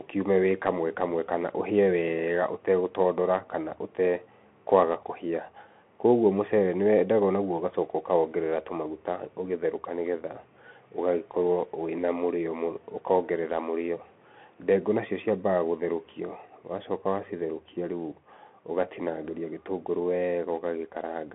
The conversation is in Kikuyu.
ũkiume wĩ kamwe kamwe kana ũhĩe wega ũtegũtondora kana ũtekũaga kũhĩa. Kwoguo mũcere nĩ wendaga o naguo ũgacoka ũkawongerera tũmaguta ũgĩtherũka nĩ getha ũgagĩkorwo wĩna mũrĩo, ũkongerera mũrĩo. Ndengũ nacio ciambaga gũtherũkio, wacoka wacitherũkia rĩu ũgatinangĩria gĩtũngũrũ wega ũgagĩkaranga,